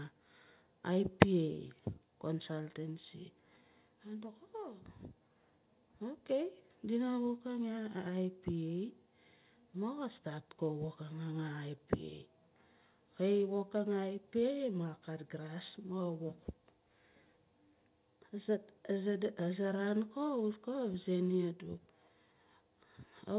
a ipa consultancy ma ka tok oh ok dina wokang yah a ipa ma ka start ko wokang ya a ipa ka wokang a ipa ma kat grasss ma ka wok aza raan ko kawut ko ka vazae nia adu kawit